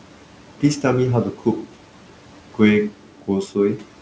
please tell me how to cook Kueh Kosui